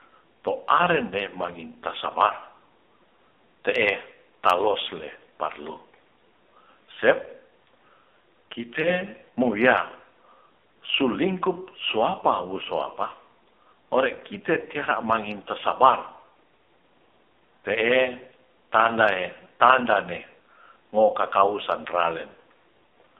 toarene manginta sabar te'e taloas le parlu sep kite mowiya sulingkup suwapa we suapa ore kite tiara manginta sabar te'e tanae tandae mo kakausan ralen